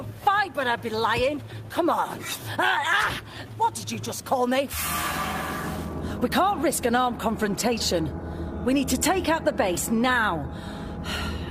fight, but I'd be lying. Come on. Ah, ah, what did you just call me? We can't risk an armed confrontation. We need to take out the base now.